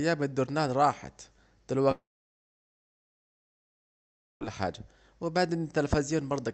ايام الجورنال راحت دلوقتي كل حاجة والتلفزيون برضك